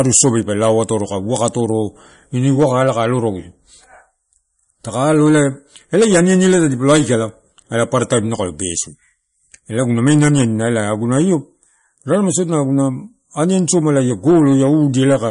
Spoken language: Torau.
arusosobi pe lau atoro, ini uwaka kai alo rausu, taka alo ela, ela la aniani tadi polo aikala ela, inau kai besu. Ela aguna main anianimala, raremai sodina aguna io golo ia udi, ela ka